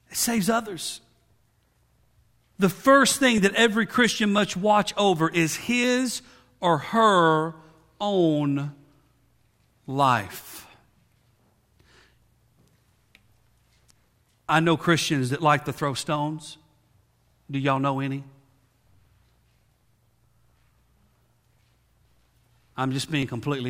It saves others. The first thing that every Christian must watch over is his or her own life. I know Christians that like to throw stones. Do y'all know any? I'm just being completely